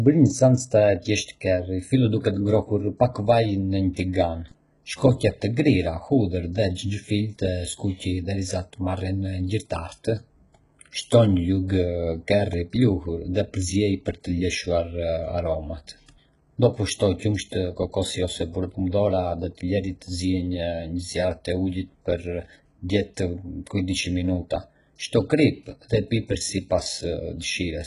bërë një salcë të thjeshtë kerri, fillo duke ngrohur pak vaj në një tigan. Shto qepë të grira, hudhër dhe xhenxhefil dhe skuqi derisa të marrin ngjyrë të artë. Shto një lugë kerri pluhur dhe përziej për të lëshuar aromat. Dopo, shto qumësht kokosi ose pure pumdora dhe lëri të ziejnë në zjarr të ulët për diet-quindici minuta. Shto kripë dhe piper sipas dëshirës.